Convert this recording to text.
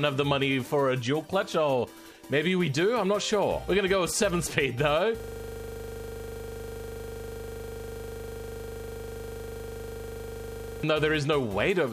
have the money for a dual clutch. Or maybe we do? I'm not sure. We're going to go with 7 speed, though. though there is no weight over